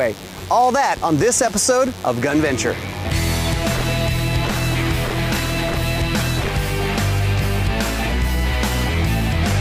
All that on this episode of GunVenture.